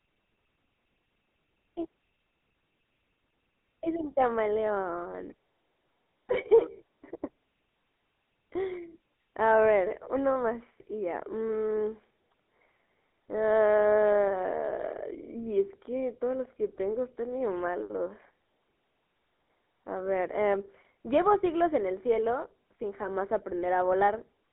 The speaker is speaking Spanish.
es un camaleón. A ver, uno más y ya. Mm, ah, y es que todos los que tengo están medio malos. A ver, em, llevo siglos en el cielo sin jamás aprender a volar.